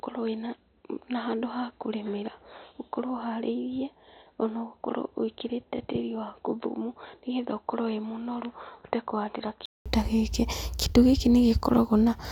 ũkorwo wĩ na handũ ha kũrĩmĩra, ũkorwo ũharĩirie na ũkorwo wĩkĩrĩte tĩri waku thumu nĩ getha ũkorwo wĩ mũnoru ũhote kuhandĩra kĩndũ ta gĩkĩ. Kĩndu gĩkĩ nĩ gĩkoragwo